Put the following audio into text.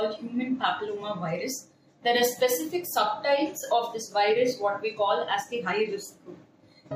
human papilloma virus. There are specific subtypes of this virus what we call as the high risk group.